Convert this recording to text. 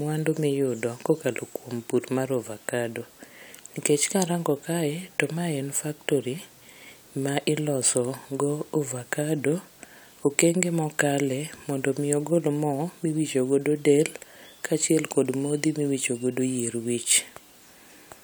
mwandu miyudo kokalo kuom pur mar ovacado. Nikech karango kae, to mae en factory, ma iloso go ovacado, okenge mokale mondo omi ogol mo miwicho godo del ka achiel kod modhi miwicho godo yier wich.